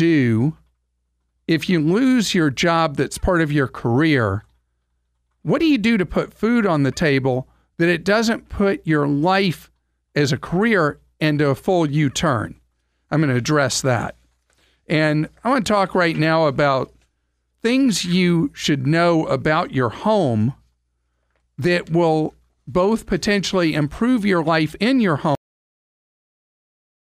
do if you lose your job that's part of your career? What do you do to put food on the table that it doesn't put your life as a career into a full U turn? I'm going to address that. And I want to talk right now about things you should know about your home that will both potentially improve your life in your home